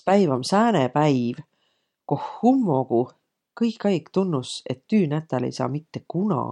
om sääne päiv, koh hummogu kõik aig tunnus, et tüünätäl ei saaq kunagi